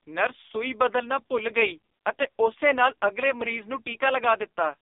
Nurse ਸੂਈ ਬਦਲਣਾ ਭੁੱਲ ਗਈ ਅਤੇ ਉਸੇ ਨਾਲ ਅਗਲੇ ਮਰੀਜ਼ ਨੂੰ ਟੀਕਾ ਲਗਾ ਦਿੱਤਾ।